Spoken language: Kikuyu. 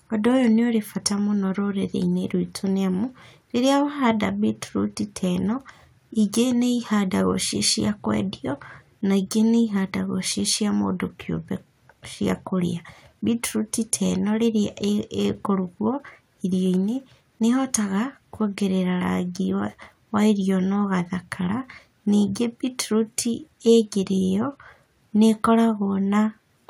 Ũndũ ũyũ nĩũrĩ bata rũũrĩ-inĩ ruitũ nĩ amu, rĩrĩa wahanda mbitiruti teeno, ingĩ nĩihandagwo cicia kwendio, na ingĩ nĩ ihandagwo ci cia mũndũ kĩũmbe cia kũrĩa, mbitiruti teno rĩrĩa ĩkũrugwo irio-inĩ nĩĩhotaga kwongerera rangi wa irio nogathakara, ningĩ mbitiruti ĩngĩrĩĩo nĩĩkoragwo na